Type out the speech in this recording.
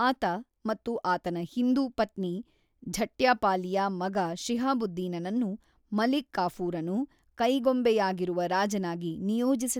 ಆತ ಮತ್ತು ಆತನ ಹಿಂದೂ ಪತ್ನಿ ಝಟ್ಯಪಾಲಿಯ ಮಗ ಶಿಹಾಬುದ್ದೀನನನ್ನು ಮಲಿಕ್‌ ಕಾಫೂರನು ಕೈಗೊಂಬೆಯಾಗಿರುವ ರಾಜನಾಗಿ ನಿಯೋಜಿಸಿದನು.